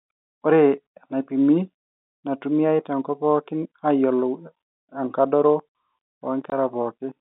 ore enaipimi naitumiai te nkop pookin ayiolou enkadoro oo nkera pookin